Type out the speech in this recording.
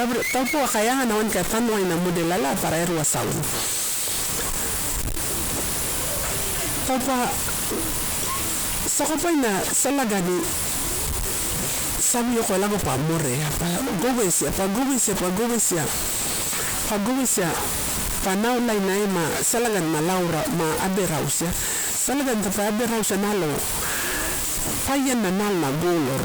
Taupauwa aka na tanoaina modelala apara erua saunu. taupa sakopaina salagani savioko lago pa morea pa gowesia, pa gowesia, pa gowesia, pa gowesia pa naolainai ema salagani ma lau ma aberausia salagani tape lau rausia nalo paiana nalo na golo